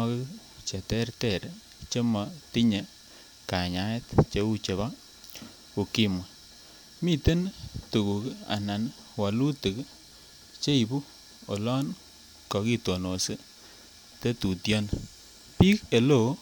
che terter che mo tinye kanyaet che u chebo ukimwi, miten tuguk ana wolutik ii che ibu olon kokitonosi tetutioni. Biik ele oo